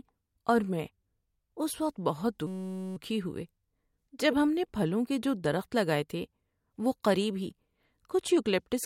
اور میں اس وقت بہت دکھی ہوئے جب ہم نے پھلوں کے جو درخت لگائے تھے وہ قریب ہی کچھ یوکلپٹس